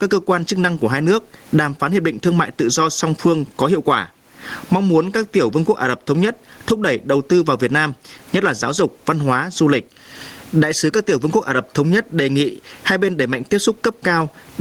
các cơ quan chức năng của hai nước đàm phán hiệp định thương mại tự do song phương có hiệu quả. Mong muốn các tiểu vương quốc Ả Rập thống nhất thúc đẩy đầu tư vào Việt Nam, nhất là giáo dục, văn hóa, du lịch – Đại sứ các tiểu vương quốc Ả Rập Thống Nhất đề nghị hai bên đẩy mạnh tiếp xúc cấp cao